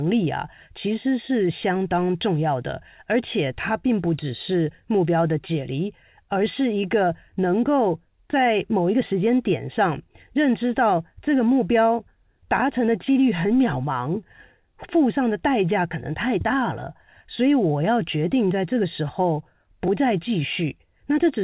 力啊，其实是相当重要的，而且它并不只是目标的解离，而是一个能够在某一个时间点上认知到这个目标达成的几率很渺茫，付上的代价可能太大了，所以我要决定在这个时候不再继续。那这只